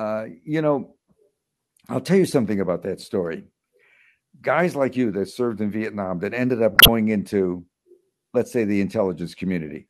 uh, you know, I'll tell you something about that story. Guys like you that served in Vietnam that ended up going into let's say the intelligence community